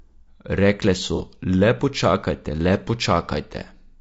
Rekle so, le počakajte, le počakajte.